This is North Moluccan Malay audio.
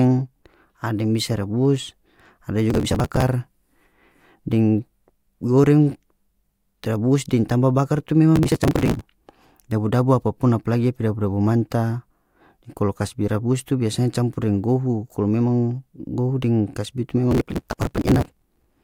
ada yang bisa rebus ada juga bisa bakar deng goreng rabus deng tamba bakar tu memang bisa campur deng dabu-dabu apapun apalagi dia pe dabu-dabu manta kalo kasbi rabus tu biasanya campur deng gohu kalu memang gohu deng kasbi tu memang tapar paling enak.